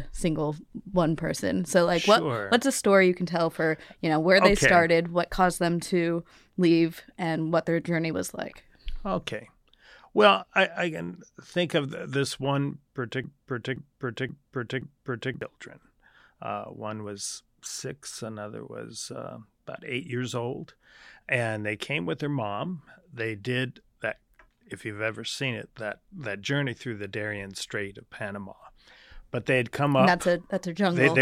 single one person. So, like, sure. what what's a story you can tell for you know where they okay. started, what caused them to leave, and what their journey was like? Okay. Well, I, I can think of this one particular children. Uh, one was six, another was uh, about eight years old. And they came with their mom. They did that, if you've ever seen it, that, that journey through the Darien Strait of Panama. But they had come up. That's a, that's a jungle. They, they